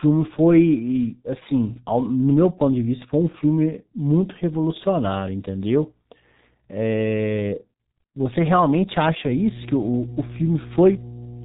filme foi, assim, ao- no meu ponto de vista, foi um filme muito revolucionário, entendeu? É, você realmente acha isso, que o, o filme foi